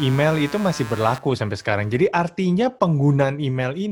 email itu masih berlaku sampai sekarang. Jadi artinya penggunaan email ini